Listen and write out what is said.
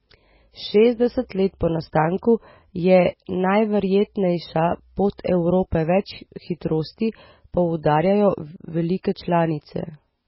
Šestdeset let po nastanku je najverjetnejša pot Evropa več hitrosti, poudarjajo velike članice.